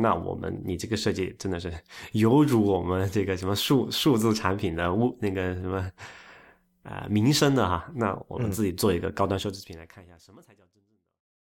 那我们你这个设计真的是犹如我们这个什么数数字产品的物那个什么啊，民生的哈。那我们自己做一个高端奢侈品来看一下，什么才叫真正的